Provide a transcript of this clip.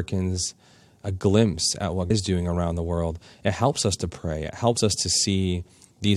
Americans, a glimpse at what is doing around the world. It helps us to pray. It helps us to see these